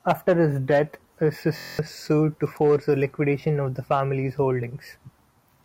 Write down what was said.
After his death, his sisters sued to force a liquidation of the family's holdings.